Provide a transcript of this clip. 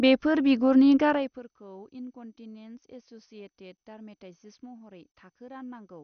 बेफोर बिगुरनि गारायफोरखौ इन्कन्टिनेन्स एस'सिएटेड डार्मेटाइटिस महरै थाखो राननांगौ।